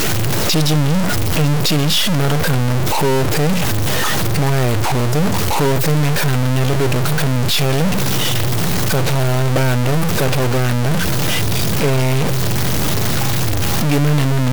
Tijni en tich mar kano kothe mo a e puodho. Kothe mikano nyalo bedo kaka michele kata bando kata oganda. Gima neno ni